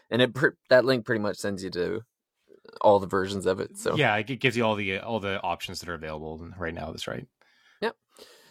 And it that link pretty much sends you to all the versions of it. So yeah, it gives you all the all the options that are available right now. That's right.